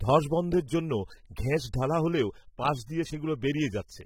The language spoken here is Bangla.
ধস বন‌ধের জন্য, ঘেঁস ঢালা হলেও, পাশ দিয়ে সেগুলো বেরিয়ে যাচ্ছে